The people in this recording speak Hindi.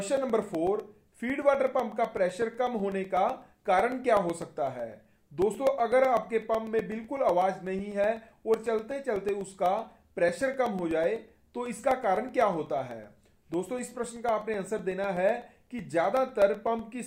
question number four feed water pump का प्रेशर कम होने का कारण क्या हो सकता है दोस्तों अगर आपके पंप में बिल्कुल आवाज नहीं है और चलते चलते उसका प्रेशर कम हो जाए तो इसका कारण क्या होता है दोस्तों इस प्रश्न का आपने आंसर देना है कि ज्यादातर पंप की